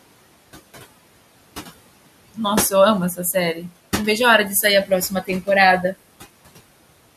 Nossa, eu amo essa série. Não vejo a hora de sair a próxima temporada.